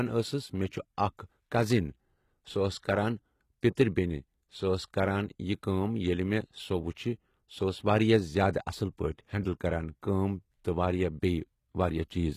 ٲسس مےٚ چھ اکھ کزن سۄ آس کران پتر بینہِ سہِ آس کران یہِ کٲم ییٚلہِ مےٚ سۄ وٕچھ سۄ ٲس واریاہ ذیادٕ اصل پاٹھۍ ہینڈل کران کٲم تہِ بیٚیہِ واریاہ چیٖز۔